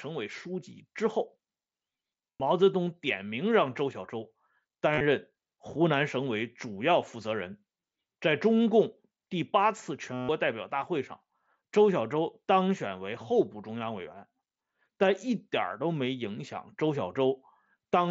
省委书记之后，毛泽东点名让周小舟。担任湖南省委主要负责人，在中共第八次全国代表大会上，周小舟当选为候补中央委员，但一点都没影响周小舟当